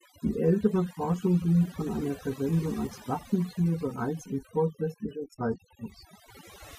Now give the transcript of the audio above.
Die ältere Forschung ging von einer Verwendung als Wappentier bereits in vorchristlicher Zeit aus.